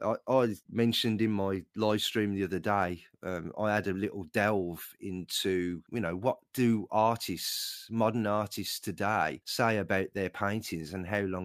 I, I, mentioned in my live stream the other day, um, I had a little delve into, you know, what do artists, modern artists today, say about their paintings and how long